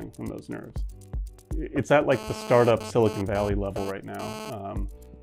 from those nerves. It's at like the startup Silicon Valley level right now, um,